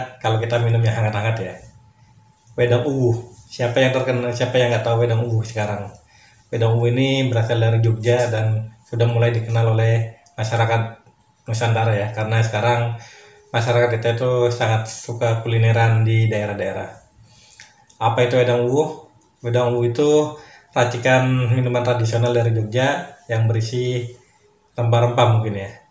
enak kalau kita minum yang hangat-hangat ya. Wedang uwuh. Siapa yang terkena siapa yang nggak tahu wedang uwuh sekarang? Wedang uwuh ini berasal dari Jogja dan sudah mulai dikenal oleh masyarakat Nusantara ya, karena sekarang masyarakat kita itu sangat suka kulineran di daerah-daerah. Apa itu wedang uwuh? Wedang uwuh itu racikan minuman tradisional dari Jogja yang berisi rempah-rempah mungkin ya.